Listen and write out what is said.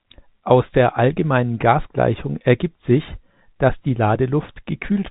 Aus der allgemeinen Gasgleichung ergibt sich, dass die Ladeluft gekühlt